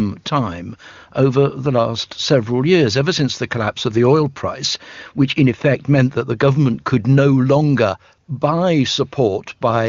time over the last several years, ever since the collapse of the oil price, which in effect meant that the government could no longer by support by